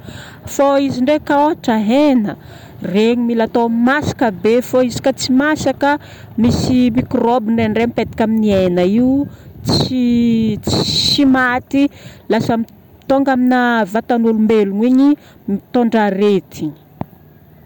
Fô izy ndraika ohatra hena, regny mila atao masaka be fô izy ka tsy masaka, misy microbe indraindray mipetaka amin'ny hena io. Tsy tsy maty. Lasa m- tônga amina vatagn'olombelo igny, mitondra aretigna.